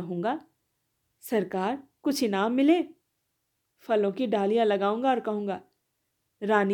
कहूँगा सरकार कुछ इनाम मिले फलों की डालियाँ लगाऊँगा और कहूँगा रानी